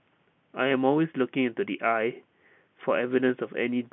I am always looking into the eye for evidence of any